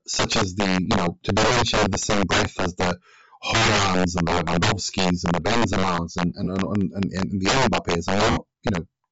such as the you know to be mentioned in the same breath as the Haalands and the Lewandowskis and the Benzema's and and and, and, and the Mbappes. I mean, not you know